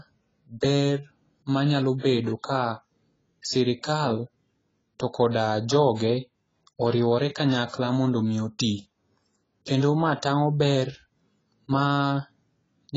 ber manyalo bedo ka sirikal to koda joge oriwore kanyakla mondo omi oti, kendo ma tang'o ber ma